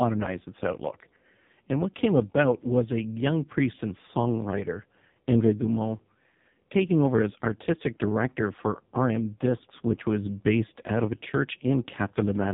modernize its outlook. And what came about was a young priest and songwriter, André Dumont, taking over as artistic director for RM Discs, which was based out of a church in Cap de la